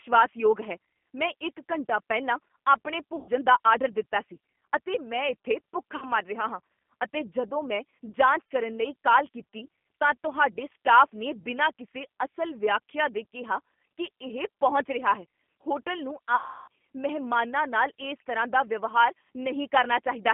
ਅਵਿਸ਼ਵਾਸ਼ਯੋਗ ਹੈ। ਮੈਂ ਇੱਕ ਘੰਟਾ ਪਹਿਲਾਂ ਆਪਣੇ ਭੋਜਨ ਦਾ ਆਰਡਰ ਦਿੱਤਾ ਸੀ, ਅਤੇ ਮੈਂ ਇੱਥੇ ਭੁੱਖਾ ਮਰ ਰਿਹਾ ਹਾਂ। ਅਤੇ ਜਦੋਂ ਮੈਂ ਜਾਂਚ ਕਰਨ ਲਈ ਕਾਲ ਕੀਤੀ, ਤਾਂ ਤੁਹਾਡੇ ਸਟਾਫ ਨੇ ਬਿਨਾਂ ਕਿਸੇ ਅਸਲ ਵਿਆਖਿਆ ਦੇ ਕਿਹਾ ਕੀ ਇਹ ਪਹੁੰਚ ਰਿਹਾ ਹੈ। ਹੋਟਲ ਨੂੰ ਮਹਿਮਾਨਾਂ ਨਾਲ ਇਸ ਤਰ੍ਹਾਂ ਦਾ ਵਿਵਹਾਰ ਨਹੀਂ ਕਰਨਾ ਚਾਹੀਦਾ